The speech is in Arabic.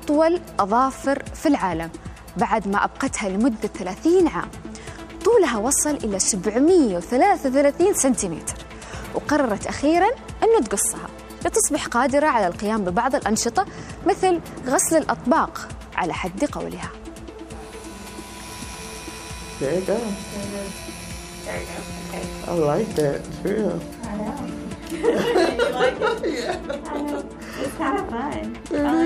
أطول أظافر في العالم بعد ما أبقتها لمدة 30 عام طولها وصل إلى 733 سنتيمتر وقررت أخيرا أن تقصها لتصبح قادرة على القيام ببعض الأنشطة مثل غسل الأطباق على حد قولها. I like that too. I know. you like it? Yeah. I know. It's kind of fun. I